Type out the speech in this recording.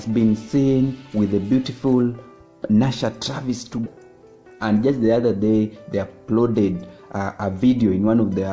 been seen with the beautiful Nasha Travis together. And just the other day, they uploaded uh, a video in one of their